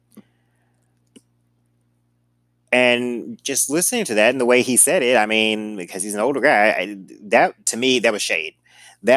and just listening to that and the way he said it, I mean, because he's an older guy, I, that to me that was shade. That